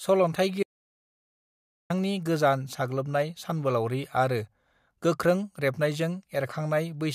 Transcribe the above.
सल न्थाइगिरि बिथांनि गोजान साग्लोबनाय सानबोलारि आरो गोख्रों रेबनायजों एरखांनाय